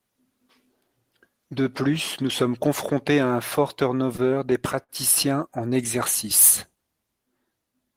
De plus, nous sommes confrontés à un fort turnover des praticiens en exercice.